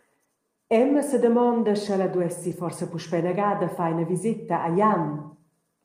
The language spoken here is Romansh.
Emma sedamonda sch’ella duessi forsa puspei ina gada far ina viseta a Jan.